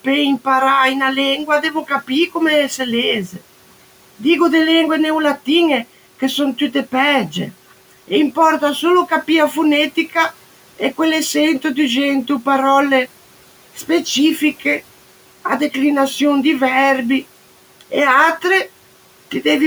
pe imparâ unna lengua devo capî comme se leze. Diggo de lengue neolatiñe, che son tutte pæge, e impòrta solo capî a fonetica e quelle çento duxento paròlle specifiche, a declinaçion di verbi. E atre ti devi